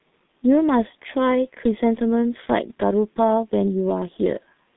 you must try Chrysanthemum Fried Garoupa when you are here